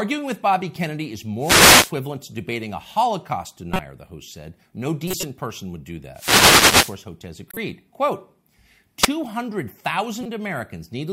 Arguing with Bobby Kennedy is morally equivalent to debating a Holocaust denier, the host said. No decent person would do that. And of course, Hotez agreed. Quote, 200,000 Americans